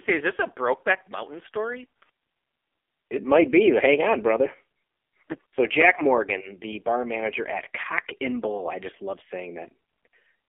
to say, is this a Brokeback Mountain story? It might be. Hang on, brother. So, Jack Morgan, the bar manager at Cock and Bull, I just love saying that.